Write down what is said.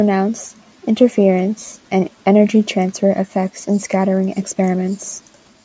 pronounced interference and energy transfer effects in scattering experiments.